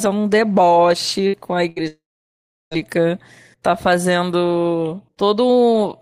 um deboche com a Igreja Católica, tá fazendo toda um,